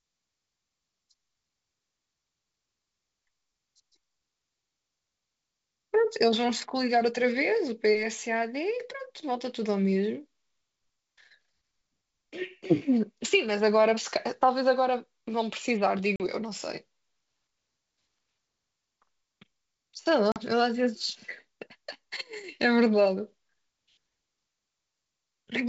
Eles vão se coligar outra vez, o PSAD, e pronto, volta tudo ao mesmo. Sim, mas agora, se ca- talvez agora vão precisar, digo eu, não sei. Sei lá, eu às vezes. É verdade.